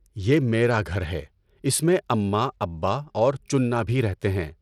یہ میرا گھر ہے، اس میں امّا، ابّا اور چننا بھی رہتے ہیں۔